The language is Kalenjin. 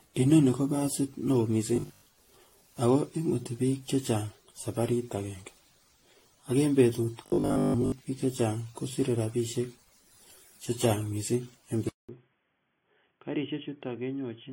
Ineni ko pasit neo mising ago imuti biik che chang saparit agenge ak en betut ko kagomut biik chechang kosire rapisiek chechang mising en betut. Karisiechuto kenyorchin